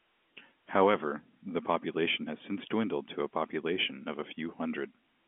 However, the population has since dwindled to a population of a few hundred.